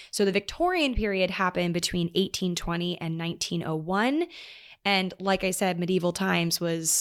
So, the Victorian period happened between 1820 and 1901. And like I said, medieval times was